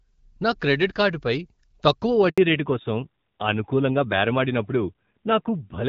నా క్రెడిట్ కార్డుపై తక్కువ వడ్డీ రేటుకోసం అనుకూలంగా బేరమాడినప్పుడు నాకు భలే